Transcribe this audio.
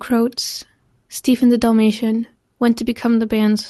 Croats, Stephen the Dalmatian, went to become the band's